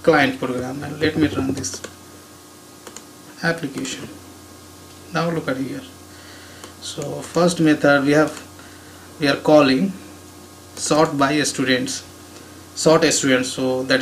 client program and let me run this application now look at here so first method we have we are calling sort by students sort students so that